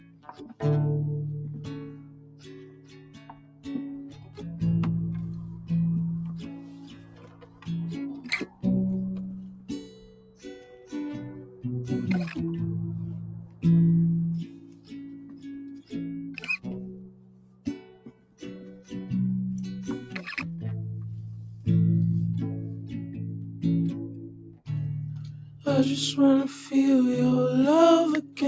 I just wanna feel your love